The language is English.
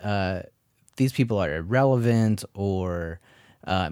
uh, these people are irrelevant, or uh,